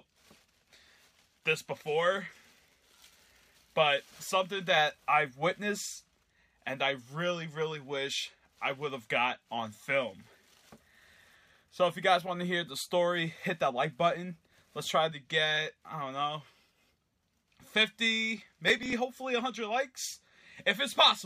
this before, but something that I've witnessed and I really, really wish I would have got on film. So if you guys want to hear the story, hit that like button. Let's try to get, I don't know, 50, maybe hopefully 100 likes. If it's possible,